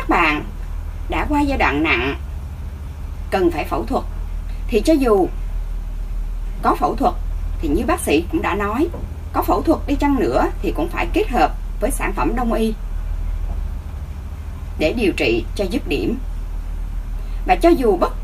các bạn đã qua giai đoạn nặng cần phải phẫu thuật thì cho dù có phẫu thuật thì như bác sĩ cũng đã nói có phẫu thuật đi chăng nữa thì cũng phải kết hợp với sản phẩm đông y để điều trị cho dứt điểm và cho dù bất